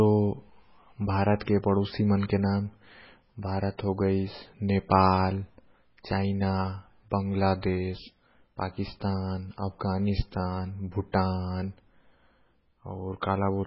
तो भारत के पड़ोसी मन के नाम जैसे नेपाल हो गइस बांग्लादेश हो गइस भूटान हो गइस